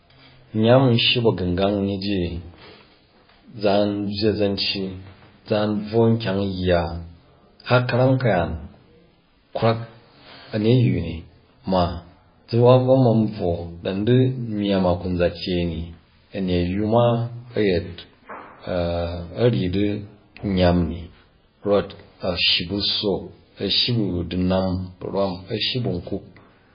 nyam nshyi ba̱gungang nyyi ji zaan byyi a̱zanciyi, zaan u̱ bvwp nkyang yya, hat ka̱ram ka̱yaam kwarak a̱neyyu ni, ma zu wa bvo ma̱n bvwo dani di myaam a ku nza tyyei ni a̱nyeyya ma a̱ yet a̱ ryyi di ryam ni rot a̱ shyi bu̱ sse a̱ shyi ba̱ dunam u̱ ram a̱ shyi bu̱ nkup,